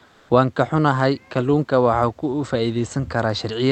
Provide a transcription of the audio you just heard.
Waan ka xunahay, kalluunka waxa uu ka faa'iidaysan karaa sharciyada